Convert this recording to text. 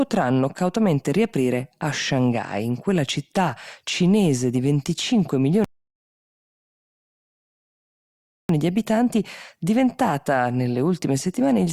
potranno cautamente riaprire a Shanghai, in quella città cinese di 25 milioni di abitanti, diventata nelle ultime settimane il